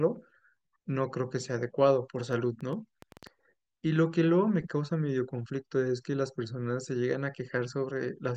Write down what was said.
no creo que sea adecuado por salud, ¿no? Y lo que luego me causa medio conflicto es que las personas se llegan a quejar sobre la